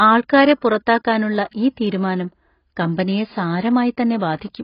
ആൾക്കാരെ പുറത്താക്കാനുള്ള ഈ തീരുമാനം കമ്പനിയെ സാരമായി തന്നെ ബാധിക്കും.